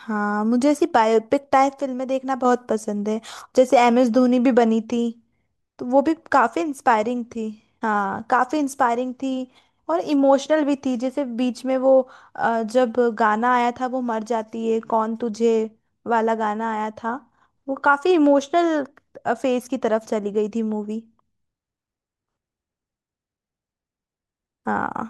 हाँ मुझे ऐसी बायोपिक टाइप फिल्में देखना बहुत पसंद है जैसे एम एस धोनी भी बनी थी तो वो भी काफी इंस्पायरिंग थी हाँ काफी इंस्पायरिंग थी और इमोशनल भी थी जैसे बीच में वो अ, जब गाना आया था वो मर जाती है कौन तुझे वाला गाना आया था वो काफी इमोशनल फेज की तरफ चली गई थी मूवी हाँ